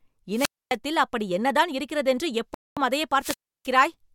இணையதளத்தில் அப்படி என்னதான் இருக்கிறதென்று எப்பொழுதும் அதையே கொண்டிருக்கிறாய்?